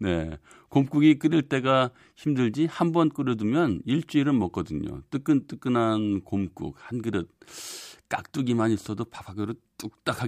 네. 곰국이 끓일 때가 힘들지 한 번 끓여두면 일주일은 먹거든요. 뜨끈뜨끈한 곰국 한 그릇 깍두기만 있어도 밥 한 그릇 뚝딱